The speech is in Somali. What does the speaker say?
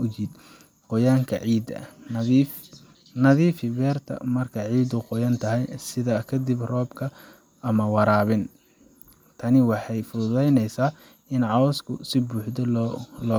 u jiid. Qoyaanka Ciidda: Nadiifi beerta marka ciiddu qoyan tahay, sida ka dib roob ama waraabin. Tani waxay fududeynaysaa in cawska si buuxda looga